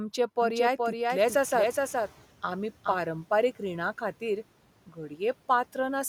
आमचे पर्याय तितलेच आसात! आमी पारंपारीक रीणांखातीर घडये पात्र नासत.